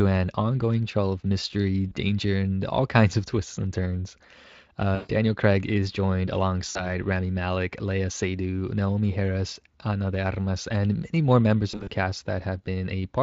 an ongoing trail of mystery, danger, and all kinds of twists and turns. Uh, Daniel Craig is joined alongside Rami Malek, Léa Seydoux, Naomie Harris, Ana de Armas, and many more members of the cast that have been a part